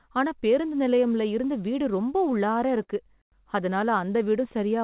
, ஆனா பேருந்து நிலையம்ல இருந்து வீடு ரொம்ப உள்ளாரா இருக்கு , அதுனால அந்த வீடும் சரியா